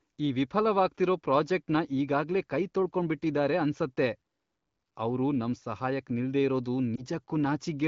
ಈ ವಿಫಲವಾಗ್ತಿರೋ ಪ್ರಾಜೆಕ್ಟ್ನ ಈಗಾಗ್ಲೇ ಕೈತೊಳ್ಕೊಂಡ್ಬಿಟಿದಾರೆ ಅನ್ಸತ್ತೆ, ಅವ್ರು ನಮ್ ಸಹಾಯಕ್ ನಿಲ್ದೇ ಇರೋದು ನಿಜಕ್ಕೂ ನಾಚಿಕ್ಗೇಡು.